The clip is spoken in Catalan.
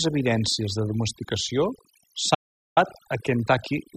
evidències de domesticació s'han trobat a Kentucky